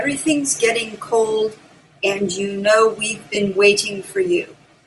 Everything's getting cold and you know we've been waiting for you.